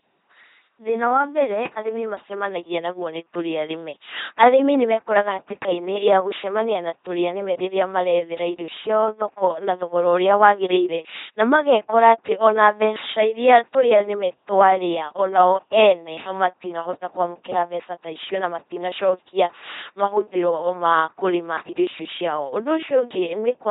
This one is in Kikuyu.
Thĩna wa mbere arĩmi macemanagia naguo nĩ tũrĩa rĩme, arĩmi nĩmekoraga hatĩka-inĩ ya gũcemania na tũrĩa nĩme rĩrĩa marethera irio ciao thoko na thogora ũrĩa wagĩrĩire, na magekora atĩ ona mbeca iria tũrĩa nĩme twarĩya, onao ene matinahota kwamũkĩra mbeca ta icio, na matinacokia mahũthĩro makũrĩma irio icio ciao, ũndũ ũcio ũngĩ, nĩ kwaga